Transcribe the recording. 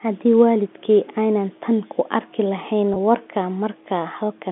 Haddii waalidkay aanay tan ku arki lahayn warka markaa halkan